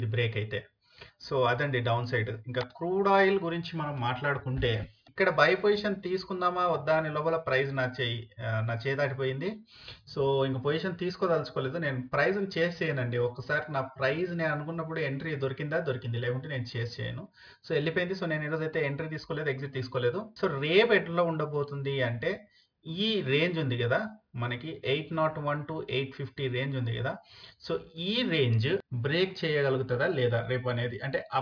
ఇది బ్రేక్ అయితే సో అదండి డౌన్ సైడ్ ఇంకా క్రూడ్ ఆయిల్ గురించి మనం మాట్లాడుకుంటే ఇక్కడ బై పొజిషన్ తీసుకుందామా వద్దా అని లోపల ప్రైజ్ నా చేయి నా చేయి దాటిపోయింది సో ఇంక పొజిషన్ తీసుకోదలుచుకోలేదు నేను ప్రైజ్ని చేస్ చేయనండి ఒకసారి నా ప్రైజ్ నేను అనుకున్నప్పుడు ఎంట్రీ దొరికిందా దొరికింది లేకుంటే నేను చేసి చేయను సో వెళ్ళిపోయింది సో నేను ఈరోజు అయితే ఎంట్రీ తీసుకోలేదు ఎగ్జిట్ తీసుకోలేదు సో రేపు ఎట్లా ఉండబోతుంది అంటే ఈ రేంజ్ ఉంది కదా మనకి eight nought one to eight fifty range ఉంది కదా సో ఈ రేంజ్ బ్రేక్ చేయగలుగుతుందా లేదా రేపు అనేది అంటే